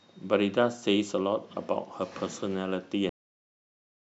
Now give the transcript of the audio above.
but IT does says A lot about her personality